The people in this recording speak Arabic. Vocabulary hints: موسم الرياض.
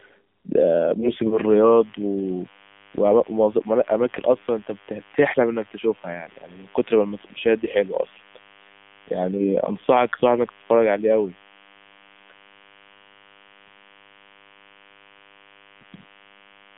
آه، موسم الرياض و وأما- ومناظ- اماكن اصلا انت بت- بتحلم انك تشوفها يعني يعني من كتر ما المشاهد دي حلوه اصلا يعني انصحك صح انك تتفرج عليه قوي